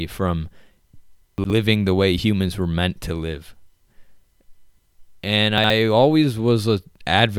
from living the way humans were meant to live. And I always was a advocate